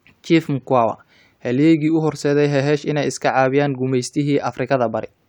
Chief Mkwawa: Halyeygii u horseeday Hehesh inay iska caabiyaan gumaystihii Afrikada Bari